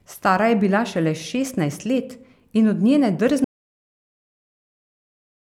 Stara je bila šele šestnajst let in od njene drznosti